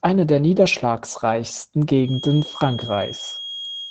eine der niederschlagsreichsten Gegenden Frankreichs.